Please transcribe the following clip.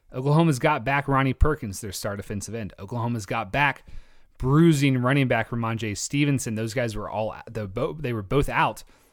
Oklahoma's got back Ronnie Perkins, their star defensive end. Oklahoma's got back bruising running back Rhamondre Stevenson. Those guys were all the they were both out